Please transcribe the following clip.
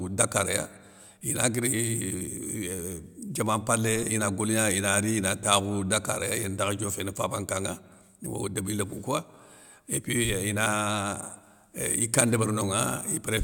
dakar ya ina guiri euuh diaman mpalé ina goligna. ina ri ina takhou dakar ya intakha dioféné faban nkanŋa ou o débi lémou kouwa, épui ina i ka ndébéri nonŋa, i